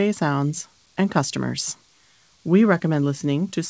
sounds, and customers. We recommend listening to